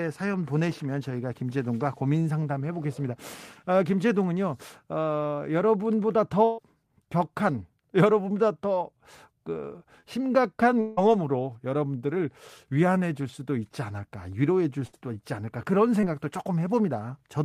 사연 보내시면 저희가 김재동과 고민 상담 해보겠습니다. 어, 아, 김재동은요, 어, 여러분보다 더 격한, 여러분보다 더 그, 심각한 경험으로 여러분들을 위안해 줄 수도 있지 않을까, 위로해 줄 수도 있지 않을까, 그런 생각도 조금 해봅니다.